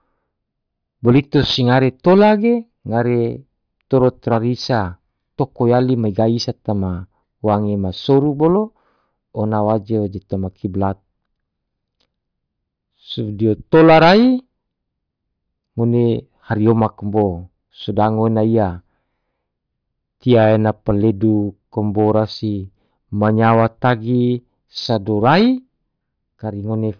bolito se ngare tola ge ngare toro trari isa toko yali magai isa toma wange ma soru bolo ona waje waje toma kiblat sodio tola rai ngone hariyoma kambo sodango ena iya tia ena paledu kambo rasi manyawa tagi sado rai kari ngone